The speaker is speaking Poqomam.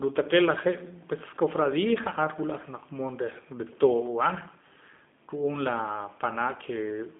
je' pue la cofradia ja'ar wula naq mood reh nrutoo'wa ru'uum la ke panaa' ke